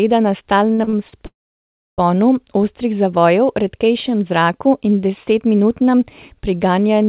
na stalnem vzponu, ostrih zavojih, redkejšem zraku in desetminutnemu priganjanju